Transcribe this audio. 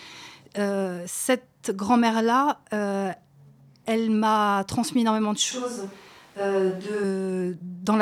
cette grand-mère-là, elle m'a transmis énormément de choses de, dans la